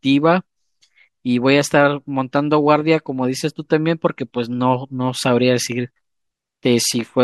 positiva. Y voy a estar montando guardia, como dices tú también, porque pues no, no sabría decirte si fue